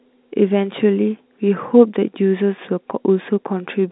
eventually we hope that users will also contribute